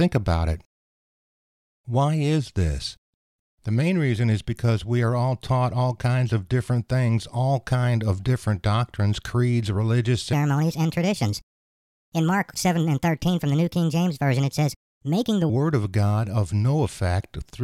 Think about it. Why is this? The main reason is because we are all taught all kinds of different things, all kind of different doctrines, creeds, religious ceremonies, and traditions. In Mark 7 and 13 from the New King James Version, it says, Making the Word of God of no effect through